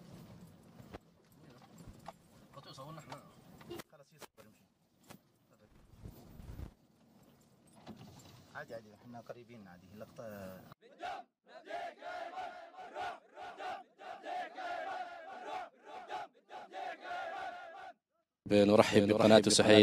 صورنا احنا خلاص يصور يمشي عادي عادي احنا قريبين عادي لقطه نرحب بقناة سهيل